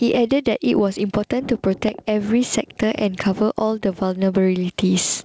he added that it was important to protect every sector and cover all the vulnerabilities